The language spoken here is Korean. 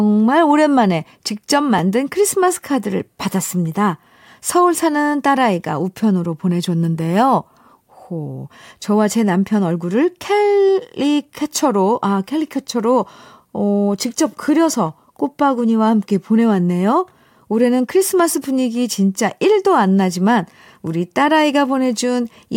정말 오랜만에 직접 만든 크리스마스 카드를 받았습니다. 서울 사는 딸아이가 우편으로 보내줬는데요. 호, 저와 제 남편 얼굴을 캘리캐처로, 아, 캘리캐처로, 어, 직접 그려서 꽃바구니와 함께 보내왔네요. 올해는 크리스마스 분위기 진짜 1도 안 나지만 우리 딸아이가 보내준